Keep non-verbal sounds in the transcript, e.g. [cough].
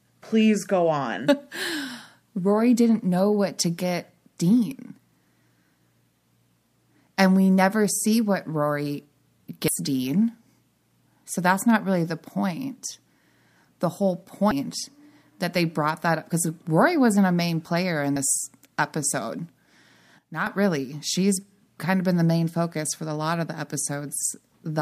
Please go on. [laughs] Rory didn't know what to get Dean. And we never see what Rory gets Dean. So that's not really the point. The whole point that they brought that up, because Rory wasn't a main player in this episode. Not really. She's kind of been the main focus for a lot of the episodes thus